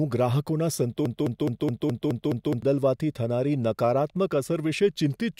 હું ગ્રાહકોના સંતોષ બદલવાથી થનારી નકારાત્મક અસર વિશે ચિંતિત